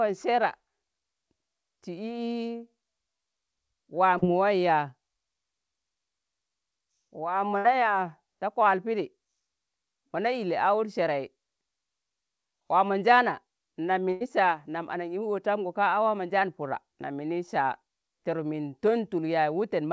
seera, ti i, waam mu wai yaa, waam mo na yaa ta kwaal Pidi, mo na ile awur serai, waamonjaana nam mini sa nam anagimu otamgu ka a waamonjaan Puda nam mini saa, terum min ton tul yaaz wuten ma